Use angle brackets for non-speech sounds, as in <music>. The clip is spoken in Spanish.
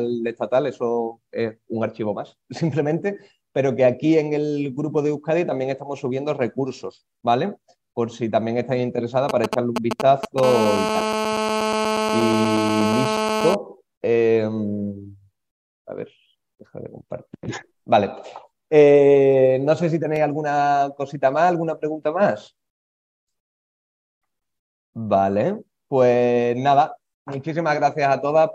al estatal, eso es un archivo más, <laughs> simplemente, pero que aquí en el grupo de Euskadi también estamos subiendo recursos, ¿vale? Por si también estáis interesada para echarle un vistazo y tal. Y listo. Em, a ver, déjame compartir. Vale. Eh, no sé si tenéis alguna cosita más, alguna pregunta más. Vale, pues nada, muchísimas gracias a todas